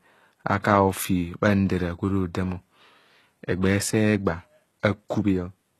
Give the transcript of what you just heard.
akubho aofi bha ndara gwe ora hodam ọ ɛgbee se egba, akubhe,